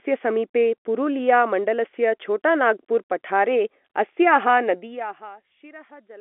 समीपे पुरुलिया मण्डलस्य छोटा नागपुर पठारे अस्याः नदीयाः शिरः